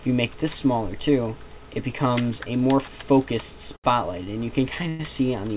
you make this smaller too it becomes a more focused spotlight and you can kind of see on the